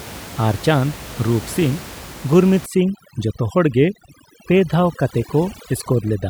ᱟᱨ ᱪᱟᱸᱫᱽ, ᱨᱩᱯ ᱥᱤᱝᱦᱚ, ᱜᱩᱨᱢᱤᱛ ᱥᱤᱝᱦᱚ, ᱡᱚᱛᱚ ᱦᱚᱲᱜᱮ ᱯᱮ ᱫᱷᱟᱣ ᱠᱟᱛᱮᱠᱚ ᱥᱠᱳᱨ ᱞᱮᱫᱟ